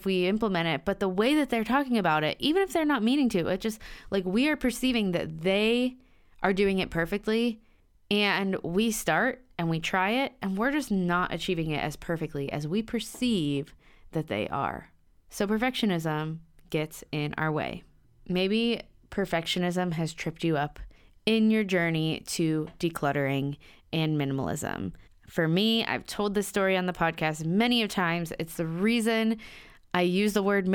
we implement it. But the way that they're talking about it, even if they're not meaning to, it just like we are perceiving that they are doing it perfectly. And we start and we try it, and we're just not achieving it as perfectly as we perceive that they are. So perfectionism gets in our way. Maybe perfectionism has tripped you up in your journey to decluttering and minimalism for me, I've told this story on the podcast many of times. It's the reason I use the word